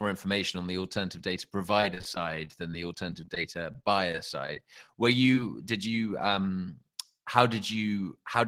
more information on the alternative data provider side than the alternative data buyer side. Were you did you um, how did you how